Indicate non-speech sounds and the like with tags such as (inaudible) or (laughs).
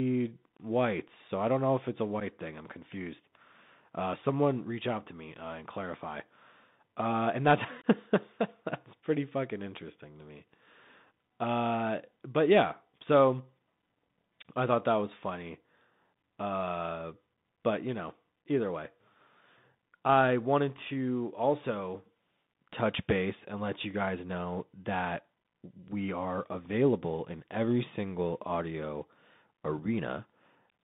whites. So I don't know if it's a white thing. I'm confused. Uh, someone reach out to me uh, and clarify. Uh, and that's (laughs) that's pretty fucking interesting to me. Uh, but yeah, so I thought that was funny. Uh, but you know, either way, I wanted to also touch base and let you guys know that we are available in every single audio arena